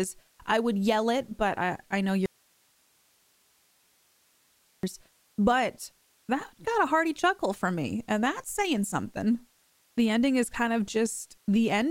I would yell it, but I, I know you're ears. But that got a hearty chuckle from me, and that's saying something. The ending is kind of just the